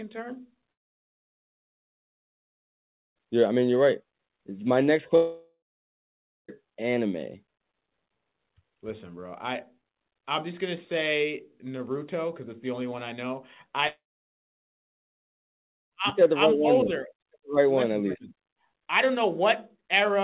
term, yeah. I mean, you're right. It's, my next anime. Listen, bro, I I'm just gonna say Naruto because it's the only one I know. I, not, oh, I'm older. One right one listen, at least. Listen. I don't know what era